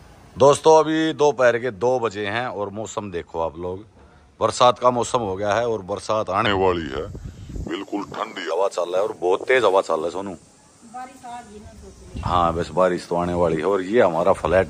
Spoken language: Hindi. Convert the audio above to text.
दोस्तों अभी दोपहर के दो बजे हैं और मौसम देखो आप लोग बरसात का मौसम हो गया है और बरसात आने वाली है बिल्कुल ठंडी हवा चल रहा है और बहुत तेज हवा चल रहा है सोनू हाँ बस बारिश तो आने वाली है और ये हमारा फ्लैट